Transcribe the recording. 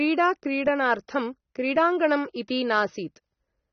क्रीडा क्रीडणार्थं क्रीडाङ्गणम् इति नासीत् ।